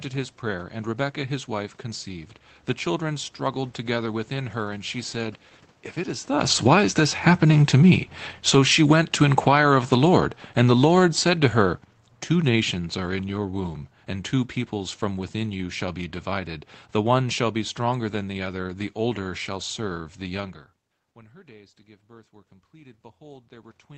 his prayer, and Rebekah his wife conceived. The children struggled together within her, and she said, if it is thus, why is this happening to me? So she went to inquire of the Lord, and the Lord said to her, Two nations are in your womb, and two peoples from within you shall be divided. The one shall be stronger than the other, the older shall serve the younger. When her days to give birth were completed, behold, there were twins